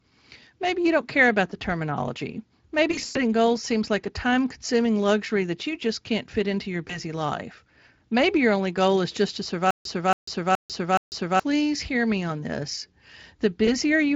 Maybe you don't care about the terminology. Maybe setting goals seems like a time consuming luxury that you just can't fit into your busy life. Maybe your only goal is just to survive Please hear me on this. The busier you